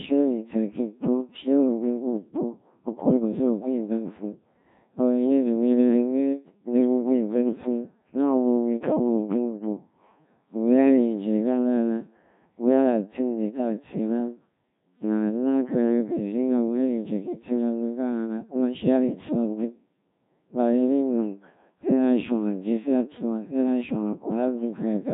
ushiɔ ni itser kitɔ ushiɔru ubinku kpɔ ungɔ ukuro gose ungo ugù ibɛn upfong. ngge itsu umum irherhe nggɛ, uner wukuk ugu ibɛn upfung unga wurwi aka awuru ubinbo, aweari ijee ka rharha aweara atsi ndi katsí vá na anang kirakɛ unga ki zĩ, unga aweari ijee ki itsira anang karharha kuma ashia ri itsuwa bin ba arherhe imang sedei unga sɦng adhese atsuwa, seide unga ashɔng akora abin kirakɛ